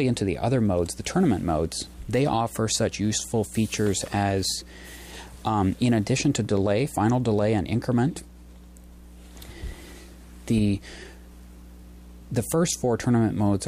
into the other modes, the tournament modes, they offer such useful features as um, in addition to delay, final delay and increment, the the first four tournament modes